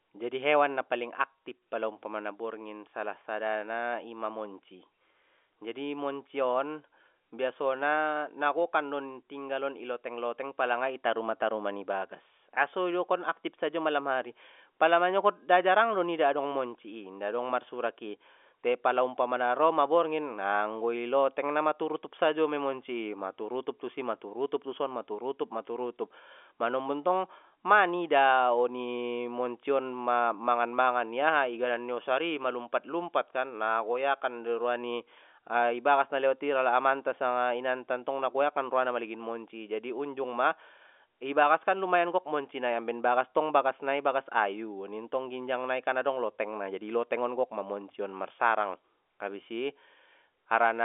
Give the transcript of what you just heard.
Jadi hewan na paling aktif pala umpamana borngin salah sadana ima monci, jadi monci on biasona na gokkan don tinggal on i loteng loteng palanga i taruma taruma ni bagas aso idokon aktif sajo malam hari pala manyogot na jarang do nida adong monci i inda dong marsurak i te pala umpamana ro ma borngin ha anggo i loteng na maturutup sajo mei monci i maturutup tusi maturutup tuson maturutup maturutup manombo ntong mang nida oni monci on ma-mangan mangan i aha di ganan ni osar i malumpat lumpat kan nagoyakan dei roa ni i bagas na lewat i lala amanta sanga inanta ntong na goyakan roana maligin monci i jadi unjung ma ibagas kan lumayan gok monci nai amben bagas tong bagas nai bagas ayu oni tong ginjang nai kan adong loteng na jadi lotengon gok ma monci on marsarang habis i